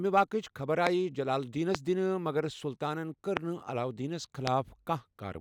أمہٕ واقَعٕچ خبر آیہِ جلال الدینس دِنہٕ مگر سلطانن کٔر نہٕ علاؤالدینس خلاف کانٛہہ